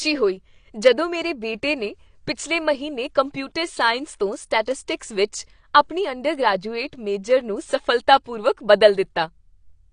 ਹੋਈ ਜਦੋਂ ਮੇਰੇ ਬੇਟੇ ਨੇ ਪਿਛਲੇ ਮਹੀਨੇ ਕੰਪਿਊਟਰ ਸਾਇੰਸ ਤੋਂ ਸਟੈਟਿਸਟਿਕਸ ਵਿੱਚ ਆਪਣੀ ਅੰਡਰਗਰੈਜੂਏਟ ਮੇਜਰ ਨੂੰ ਸਫ਼ਲਤਾਪੂਰਵਕ ਬਦਲ ਦਿੱਤਾ।